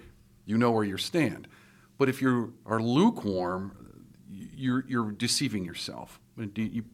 you know where you stand. But if you are lukewarm, you're, you're deceiving yourself. You,